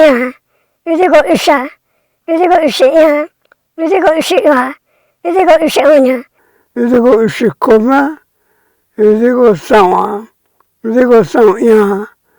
a, udiko uxia, udiko uxi iin a, udiko uxi uu a, udiko uxi onia, udiko uxi komia, udiko xaon a, udiko xaon iin a,